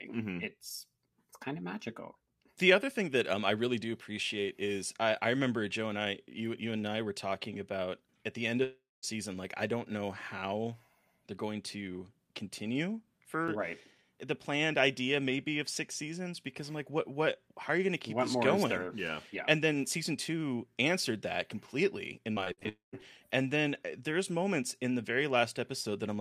Mm-hmm. It's it's kind of magical. The other thing that um, I really do appreciate is I, I remember Joe and I you you and I were talking about at the end of season, like I don't know how they're going to continue for right. the planned idea maybe of six seasons because I'm like, what what how are you gonna keep what this going? Yeah. yeah. And then season two answered that completely, in my opinion. Mm-hmm. And then uh, there's moments in the very last episode that I'm